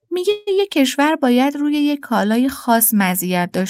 میگه یک کشور باید روی یک کالای خاص مزیت داشته